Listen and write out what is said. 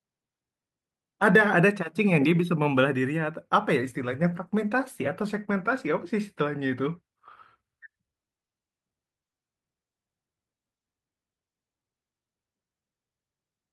ada, ada cacing yang dia bisa membelah diri atau apa ya istilahnya fragmentasi atau segmentasi apa sih istilahnya itu?